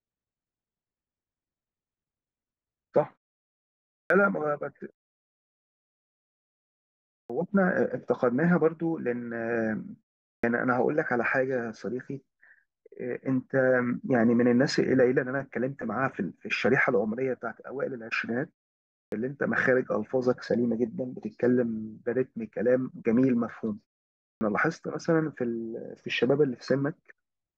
صح لا لا ما هو بت- هو احنا آه، افتقدناها برضو لان آه، يعني انا هقول لك على حاجه يا صديقي انت يعني من الناس القليله اللي انا اتكلمت معاها في في الشريحه العمريه بتاعت اوائل العشرينات اللي انت مخارج الفاظك سليمه جدا بتتكلم برتم كلام جميل مفهوم انا لاحظت مثلا في ال- في الشباب اللي في سنك